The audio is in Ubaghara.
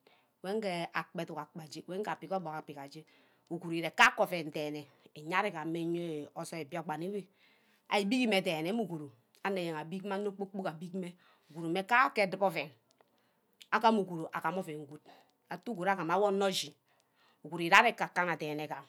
wen ge ethuck akpe mme ge abick ke athuck abick aje uguru irem kake ouen theyne iyiare ke osor biakpan ewe ari ibime theyne mme uguru anoyen ibime me anor kpor kpork abitme uguru mme ka ke a dip ouen agam uguru agam ouen good atte uguru agam owor onor echi uguru re ari ke ka kana theyn.